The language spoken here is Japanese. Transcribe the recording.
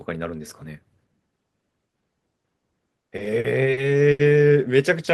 かになるんですかね。えー、めちゃくち